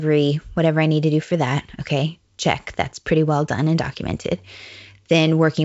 delivery, whatever I need to do for that. Okay, check. That's pretty well done and documented. Then working